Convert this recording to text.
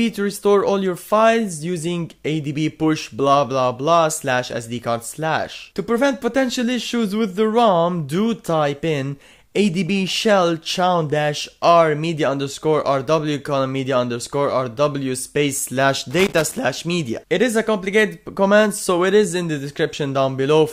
to restore all your files using ADB push blah blah blah slash sdcard slash. To prevent potential issues with the ROM, do type in adb shell chown dash r media underscore rw column media underscore rw space slash data slash media. It is a complicated command so it is in the description down below